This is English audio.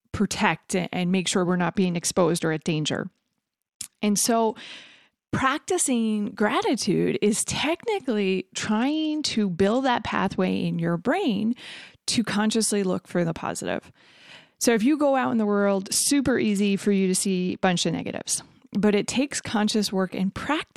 protect and make sure we're not being exposed or at danger. And so, practicing gratitude is technically trying to build that pathway in your brain to consciously look for the positive. So if you go out in the world, super easy for you to see a bunch of negatives. But it takes conscious work and